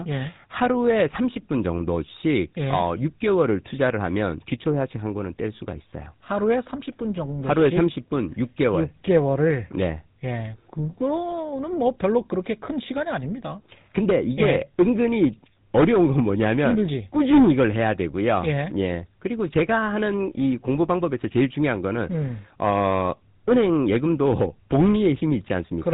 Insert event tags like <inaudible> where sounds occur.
예. 하루에 30분 정도씩 예. 어, 6개월을 투자를 하면 기초 회화책 한 권은 뗄 수가 있어요. 하루에 30분 정도. 하루에 30분 6개월. 6개월을. 네. 예. 그거는 뭐 별로 그렇게 큰 시간이 아닙니다. 근데 이게 예. 은근히 어려운 건 뭐냐면 힘들지. 꾸준히 이걸 해야 되고요. 예. 예. 그리고 제가 하는 이 공부 방법에서 제일 중요한 거는 음. 어 은행 예금도 <laughs> 복리의 힘이 있지 않습니까?